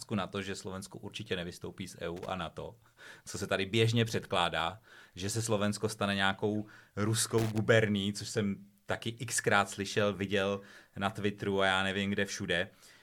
na to, že Slovensko určitě nevystoupí z EU a na to, co se tady běžně předkládá, že se Slovensko stane nějakou ruskou guberní, což jsem taky xkrát slyšel, viděl na Twitteru a já nevím kde všude.